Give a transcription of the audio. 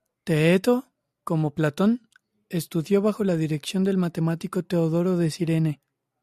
Teeteto, como Platón, estudió bajo la dirección del matemático Teodoro de Cirene.